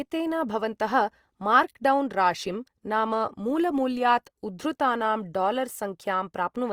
एतेन भवन्तः मार्कडौन् राशिं नाम मूलमूल्यात् उद्धृतानां डालर सङ्ख्यां प्राप्नुवन्ति।